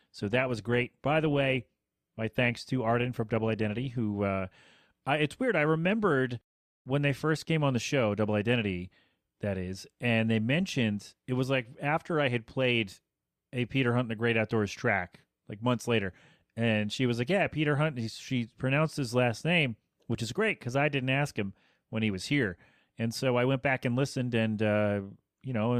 So that was great. By the way, my thanks to Arden from Double Identity, who uh, I, it's weird. I remembered when they first came on the show, Double Identity, that is, and they mentioned it was like after I had played a Peter Hunt in the Great Outdoors track, like months later, and she was like, "Yeah, Peter Hunt." He, she pronounced his last name, which is great because I didn't ask him when he was here, and so I went back and listened, and uh, you know,